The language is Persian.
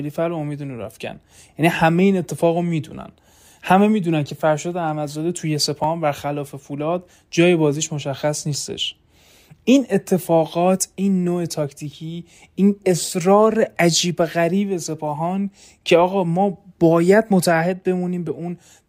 فر و امید نورافکن یعنی همه این اتفاق رو میدونن همه میدونن که فرشاد احمدزاده توی سپاهان برخلاف فولاد جای بازیش مشخص نیستش این اتفاقات این نوع تاکتیکی این اصرار عجیب غریب سپاهان که آقا ما باید متحد بمونیم به اون